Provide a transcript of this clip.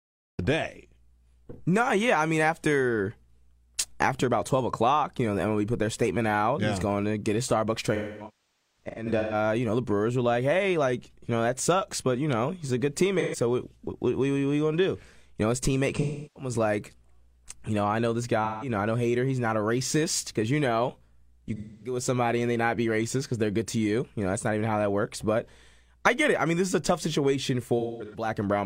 the day. No, yeah. I mean, after after about 12 o'clock, you know, the MLB put their statement out. Yeah. He's going to get his Starbucks training on. And, uh, you know, the Brewers were like, hey, like, you know, that sucks, but, you know, he's a good teammate. So what, we what, what are you going to do? You know, his teammate was like, you know, I know this guy. know, I don't hate her. He's not a racist because, you know, you with somebody and they not be racist because they're good to you. You know, that's not even how that works. But I get it. I mean, this is a tough situation for the black and brown